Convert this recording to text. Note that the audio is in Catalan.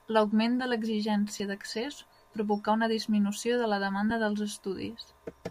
L'augment de l'exigència d'accés provocà una disminució de la demanda dels estudis.